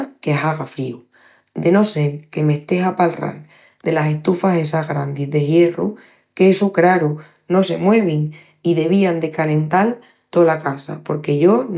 que haga fríu. De no sel que m'estés a palral delas estufas essas grandis de hierru qu'essu, craru, no se muevin, i devián de calental tola casa porque yo,